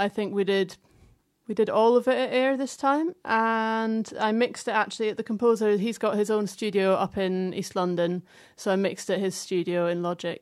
I think we did we did all of it at Air this time, and I mixed it actually at the composer. He's got his own studio up in East London, so I mixed at his studio in Logic.